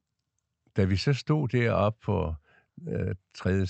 da vi så stod deroppe på tredje